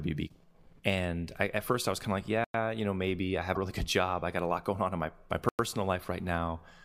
RWB. And I, at first, I was kind of like, yeah, you know, maybe I have really good job. I got a lot going on in my, my personal life right now.